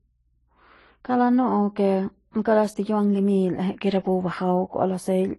kauk lanu'u ke kara stikiuang l'eje ke rapu bajau k'ua laseil